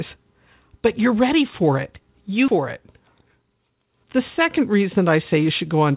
But you're ready for it. You for it. The second reason I say you should go on